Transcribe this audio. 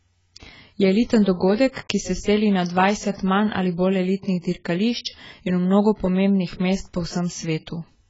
Je eliten dogodek, ki se seli na dvajset manj ali bolj elitnih dirkališč in v mnogo pomembnih mest po vsem svetu.